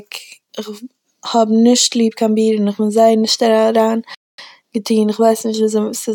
איך האב נישט ליב קיין ביר און איך בין זייער נישט אריין- געטון, כ'ווייס נישט ווי אזוי - וואס איז